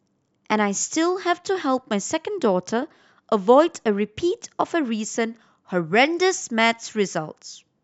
and I still have to help my second daughter avoid a repeat of her recent horrendous maths results